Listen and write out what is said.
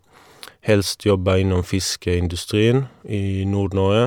Helst jobbe innom fiskeindustrien i Nord-Norge.